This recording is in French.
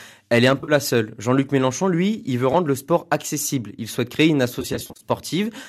Elle est un peu la seule. Jean-Luc Mélenchon, lui, il veut rendre le sport accessible. Il souhaite créer une association sportive